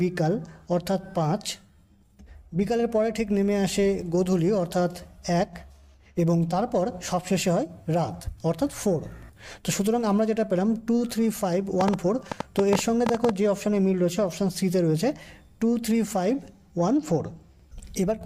বিকাল অর্থাৎ পাঁচ বিকালের পরে ঠিক নেমে আসে গোধূলি অর্থাৎ এক এবং তারপর সবশেষে হয় রাত অর্থাৎ ফোর তো সুতরাং আমরা যেটা পেলাম two three five one four তো এর সঙ্গে দেখো যে অপশানে মিল রয়েছে অপশান সিতে রয়েছে two three five one four এবার